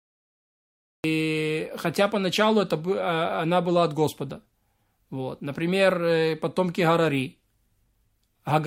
и хотя поначалу это, а, она была от Господа. Вот. Например, э, потомки Гарари,